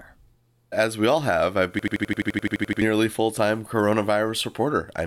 as we all have, I've nearly full time coronavirus reporter. I